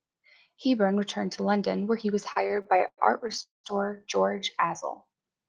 Hebborn returned to London where he was hired by art restorer George Aczel.